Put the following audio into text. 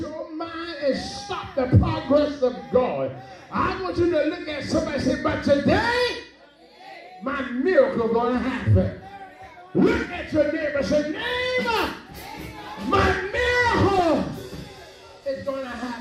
your mind and stop the progress of God. I want you to look at somebody and say, but today my miracle going to happen. Look at your neighbor and say, neighbor, my miracle is going to happen.